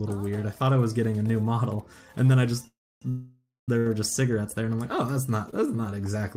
little weird. I thought I was getting a new model, and then I just there were just cigarettes there, and I'm like, oh, that's not that's not exactly